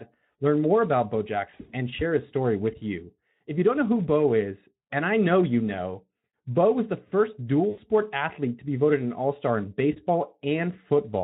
learn more about Bo Jackson, and share his story with you. If you don't know who Bo is, and I know you know, Bo was the first dual sport athlete to be voted an all star in baseball and football.